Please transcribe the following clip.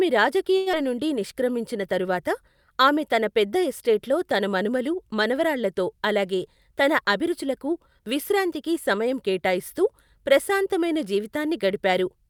రాజకీయాల నుండి నిష్క్రమించిన తరువాత, ఆమె తన పెద్ద ఎస్టేట్లో తన మనుమలు, మనవరాళ్లతో అలాగే తన అభిరుచులకు, విశ్రాంతికి సమయం కేటాయిస్తూ ప్రశాంతమైన జీవితాన్ని గడిపారు.